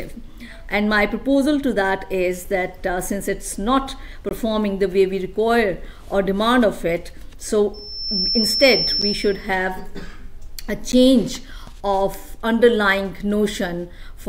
and my proposal to that is that uh, since it's not performing the way we require or demand of it so instead we should have a change of underlying notion